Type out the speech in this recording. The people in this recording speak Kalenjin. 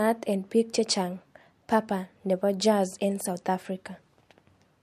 eng piik chechang "Papa nepo Jazz eng South Afrka.